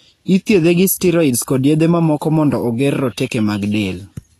ithiedhe gi steroids kod yedhe mamoko mondo oger roteke mag del